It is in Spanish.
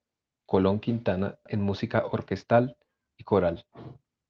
Colón-Quintana en música orquestal y coral.